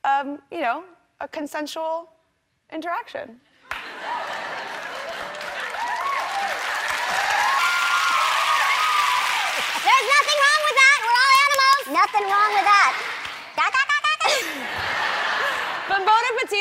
um, you know, a consensual interaction. There's nothing wrong with that. We're all animals. Nothing wrong with that. That